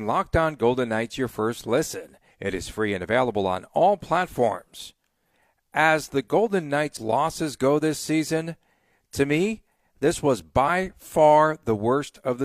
Locked On Golden Knights your first listen. It is free and available on all platforms as the Golden Knights' losses go this season, to me, this was by far the worst of the